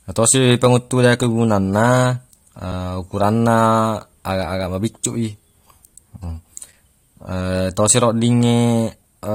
yetosi panguttue akkegunanna ukuranna agaq-agaq mabiccuq i tosi ro oddingnge